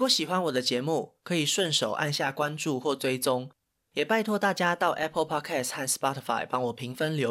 果喜欢我的节目，可以顺手按下关注或追踪，也拜托大家到 Apple Podcast 和 Spotify 帮我评分留